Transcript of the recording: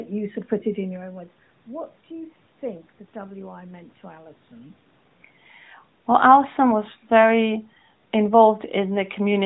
you sort of put it in your own words. What do you think the WI meant to Alison? Well, Alison was very involved in the community